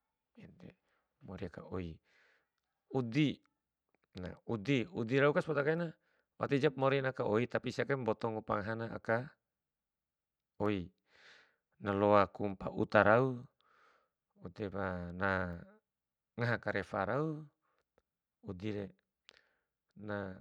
ede mori aka oi. Udi na udi, udi rau'ka sapoda kaina wati japa morin aka oi tapi siake mboto ngupa ngaha aka oi, na loa kumpa uta rau, waudepa na ngaha karefa rau, udi re, na